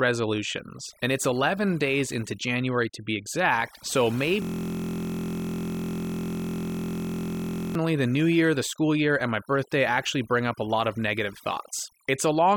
resolutions, and it's 11 days into January to be exact, so maybe personally, the new year, the school year, and my birthday actually bring up a lot of negative thoughts. It's a long